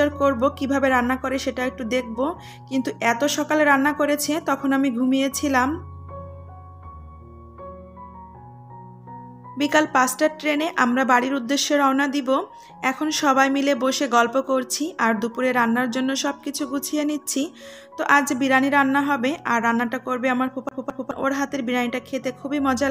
করব কিভাবে রান্না করে সেটা একটু দেখব কিন্তু এত সকালে রান্না করেছে তখন আমি ঘুমিয়েছিলাম বিকাল পাঁচটার ট্রেনে আমরা বাড়ির উদ্দেশ্যে রওনা দিব এখন সবাই মিলে বসে গল্প করছি আর দুপুরে রান্নার জন্য সব কিছু গুছিয়ে নিচ্ছি তো আজ বিরিয়ানি রান্না হবে আর রান্নাটা করবে আমার ফুপাতো ওর হাতের বিরিয়ানিটা খেতে খুবই মজা